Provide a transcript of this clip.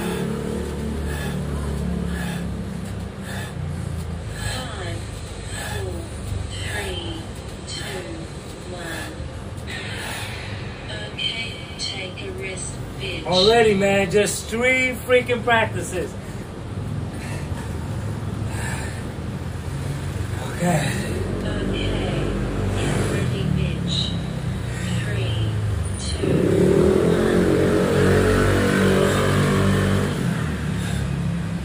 man. Just three freaking practices. Okay.